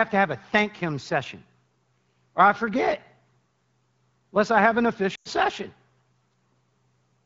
have to have a thank Him session, or I forget, unless I have an official session.